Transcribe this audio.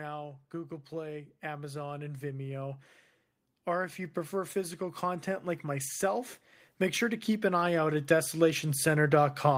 Now, Google Play, Amazon, and Vimeo. Or if you prefer physical content like myself, Make sure to keep an eye out at desolationcenter.com,